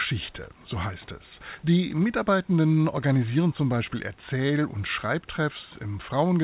Geschichte, so heißt es. Die Mitarbeitenden organisieren zum Beispiel Erzähl- und Schreibtreffs im Frauengefängnis,